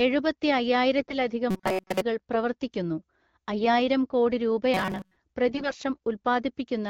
എഴുപത്തി അയ്യായിരത്തിലധികം കൈത്തറികൾ പ്രവർത്തിക്കുന്നു. അയ്യായിരം കോടി രൂപയാണ് പ്രതിവർഷം ഉത്പാദിപ്പിക്കുന്ന